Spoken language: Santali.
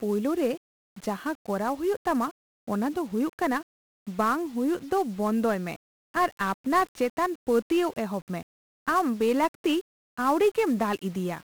ᱯᱳᱭᱞᱳᱨᱮ ᱡᱟᱦᱟᱸ ᱠᱚᱨᱟᱣ ᱦᱩᱭᱩᱜ ᱛᱟᱢᱟ ᱚᱱᱟ ᱫᱚ ᱦᱩᱭᱩᱜ ᱠᱟᱱᱟ ᱵᱟᱝᱼᱟ ᱦᱩᱭᱩᱜ ᱫᱚ ᱵᱚᱱᱫᱚᱭ ᱢᱮ ᱟᱨ ᱟᱯᱱᱟᱨ ᱪᱮᱛᱟᱱ ᱯᱟᱹᱛᱭᱟᱹᱣ ᱮᱦᱚᱵ ᱢᱮ᱾ ᱟᱢ ᱵᱮᱞᱟᱹᱠᱛᱤ ᱟᱹᱣᱲᱤᱜᱮᱢ ᱫᱟᱞ ᱤᱫᱤᱜᱼᱟ ᱾